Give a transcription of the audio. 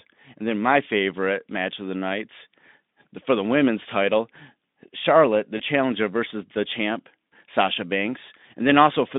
And then my favorite match of the night, for the women's title, Charlotte, the challenger, versus the champ, Sasha Banks. And then also for